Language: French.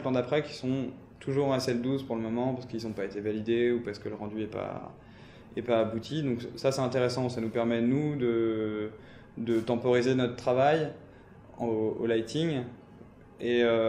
plan d'après qui sont toujours en SL12 pour le moment parce qu'ils n'ont pas été validés ou parce que le rendu n'est pas, et pas abouti. Donc ça c'est intéressant, ça nous permet nous de, temporiser notre travail au, lighting et euh,